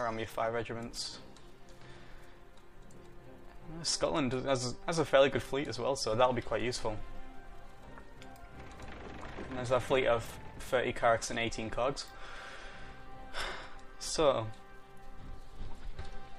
army have 5 regiments. Scotland has, has a fairly good fleet as well, so that'll be quite useful. And there's a fleet of 30 carracks and 18 cogs. So,